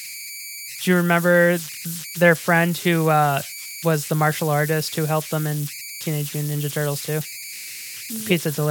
Do you remember their friend who uh, was the martial artist who helped them in Teenage Mutant Ninja Turtles 2? The pizza